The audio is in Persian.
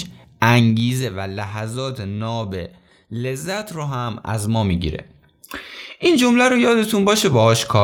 انگیزه و لحظات ناب لذت رو هم از ما میگیره این جمله رو یادتون باشه باهاش کار